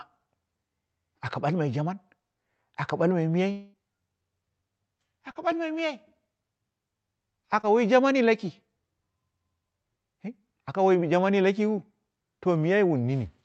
aka balmai jaman, aka balmai me, aka balmai me, aka we jamanyi laki, eh akawe jamanyi lakiu to miyai wun mini